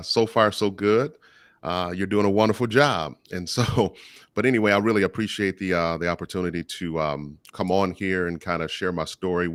so far, so good. Uh, you're doing a wonderful job. And so, but anyway, I really appreciate the uh, the opportunity to um, come on here and kind of share my story